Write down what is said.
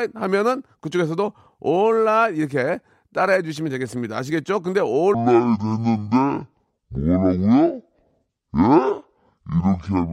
하면은 그쪽에서도 온라인 이렇게 따라해 주시면 되겠습니다. 아시겠죠? 근데 온라인 했는데 뭐라고요? 예? 이렇게